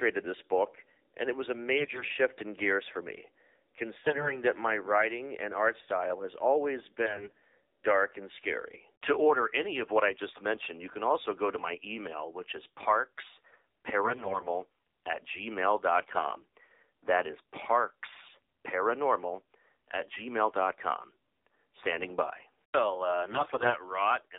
this book, and it was a major shift in gears for me, considering that my writing and art style has always been dark, and scary. To order any of what I just mentioned, you can also go to my email, which is parksparanormal at gmail.com. That is parksparanormal at gmail.com. Standing by. Well, uh, enough of that rot